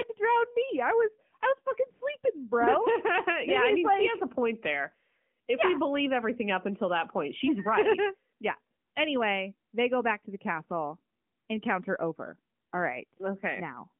to drown me i was i was fucking sleeping bro yeah i mean like, she has a point there if yeah. we believe everything up until that point, she's right. yeah. Anyway, they go back to the castle. Encounter over. All right. Okay. Now,